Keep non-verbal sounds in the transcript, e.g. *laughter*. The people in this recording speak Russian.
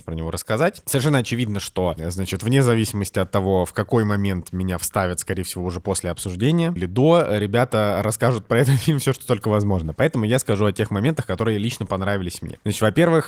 про него рассказать. Совершенно очевидно, что, значит, вне зависимости от того, в какой момент меня вставят, скорее всего, уже после обсуждения или до, ребята расскажут про этот *laughs* фильм все, что только возможно. Поэтому я скажу о тех моментах, которые лично понравились мне. Значит, во-первых,